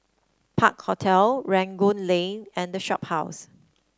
Park Hotel Rangoon Lane and The Shophouse